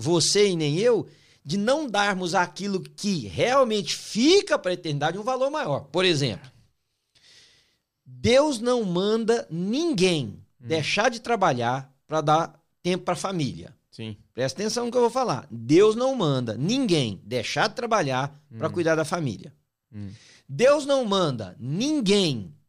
você e nem eu de não darmos aquilo que realmente fica para a eternidade um valor maior. Por exemplo, Deus não manda ninguém hum. deixar de trabalhar para dar tempo para família. Sim. Presta atenção no que eu vou falar. Deus não manda ninguém deixar de trabalhar hum. para cuidar da família. Hum. Deus não manda ninguém